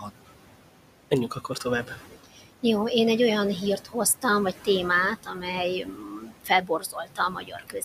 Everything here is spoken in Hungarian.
Menjünk akkor tovább. Jó, én egy olyan hírt hoztam, vagy témát, amely mm, felborzolta a magyar